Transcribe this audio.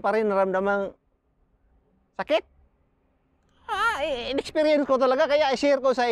pa rin naramdamang sakit ah, in-experience ko talaga kaya i-share ko sa